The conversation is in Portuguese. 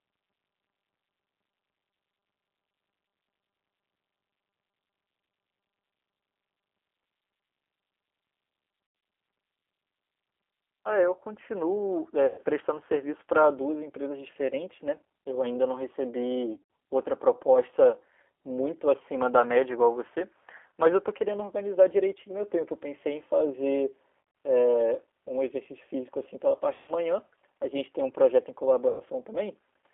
ah, eu continuo é, prestando serviço para duas empresas diferentes, né? Eu ainda não recebi outra proposta muito acima da média igual você, mas eu tô querendo organizar direitinho meu tempo. Eu pensei em fazer é, um exercício físico assim pela parte manhã. A gente tem um projeto em colaboração também.